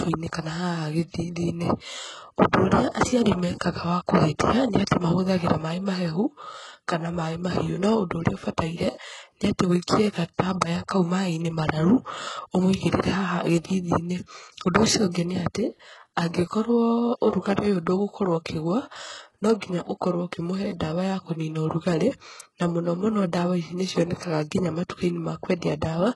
mũtwe-inĩ kana haha gĩthithi-inĩ. Ũndũ ũrĩa aciari mekaga wa kũhĩtia, nĩ atĩ mahũthagĩra maaĩ mahehu, kana maaĩ mahiũ. No ũndũ ũrĩa ũbataire, nĩ atĩ wĩikie gatambaya kau maaĩ-inĩ mararu, ũmũigĩrĩre haha gĩthithi-inĩ. Ũndũ ũcio ũngĩ nĩ atĩ, angĩkorwo ũrugarĩ ũyũ ndũgũkorwo ũkĩgũa, no nginya ũkorwo ũkĩmũhe ndawa ya kũnini ũrugarĩ, na mũno mũno ndawa ici nĩ cionekaga nginya matuka-inĩ ma kwendia ndawa.